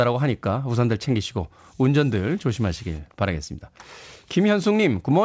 하니까 우산들 챙기시고 운전들 조심하시길 바라겠습니다. 김현숙님,